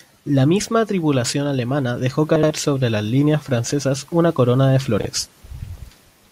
La misma tripulación alemana dejó caer sobre las líneas francesas una corona de flores.